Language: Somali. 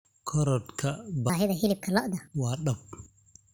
Korodhka baahida hilibka lo'da waa dhab.